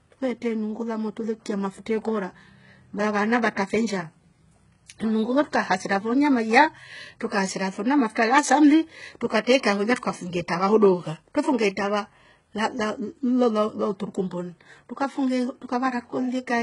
kuveetre nuungu la motru leikya mafutra kora ya vana vatrafe nshaa. Inungu lo truka hasira fo nyama ilya. tuka asira fo na maftra alya a samli trukatra ikaholiya trukafungiia itrava hoo dooka twre fungia itrava la- la uturku tumboni. trukafungi- tukavaara kidonge ike